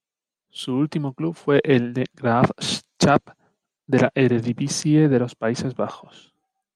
Su último club fue el De Graafschap de la Eredivisie de los Países Bajos.